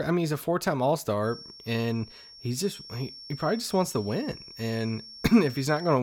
I mean, he's a four-time All-Star, and he's just he, he probably just wants to win. And if he's not going